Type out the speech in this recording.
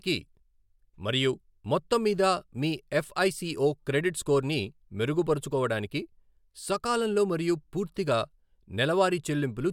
మరియు మొత్తం మీద మీ ఎఫ్ఐసిఓ క్రెడిట్ స్కోర్ని మెరుగుపరుచుకోవడానికి, సకాలంలో మరియు పూర్తిగా నెలవారీ చెల్లింపులు